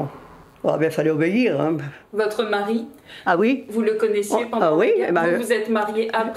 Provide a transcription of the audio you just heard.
Oh, ben, il fallait obéir. Hein. Votre mari Ah oui Vous le connaissiez oh, ah pendant que vous, ben, vous êtes marié après